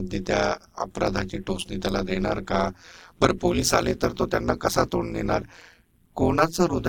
त्या अपराधाची टोचणी त्याला देणार का बरं पोलीस आले तर तो त्यांना कसा तोंड देणार कोणाचं हृदय